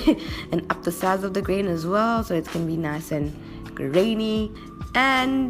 and up the size of the grain as well so it's gonna be nice and grainy. And